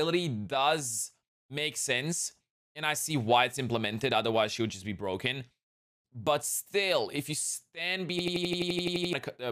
mobility does make sense, and I see why it's implemented. Otherwise, she would just be broken. But still, if you stand behind a uh,